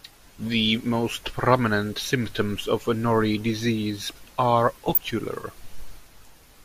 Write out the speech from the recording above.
The most prominent symptoms of Norrie disease are ocular.